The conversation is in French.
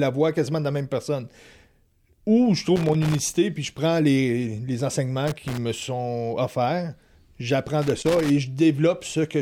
la voix quasiment de la même personne. Ou je trouve mon unicité, puis je prends les, enseignements qui me sont offerts, j'apprends de ça et je développe ce que